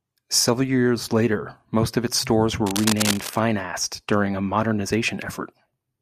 Several years later, most of its stores were renamed Finast during a modernization effort.